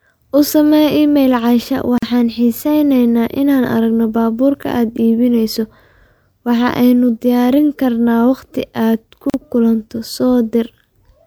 u samee iimayl asha, waxaan xiisaynayaa in aan arko baabuurka aad iibinayso, waxa aanu diyaarin karnaa wakhti aad ku kulanto, soo dir